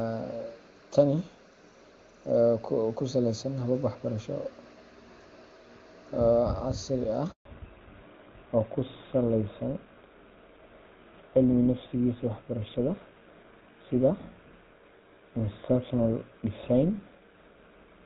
oo ku saleysan cilmi-nafsiga waxbarashada sida instructional design